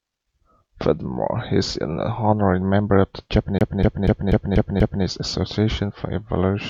Furthermore, he is an honorary member of the Japanese Association for Evolutionary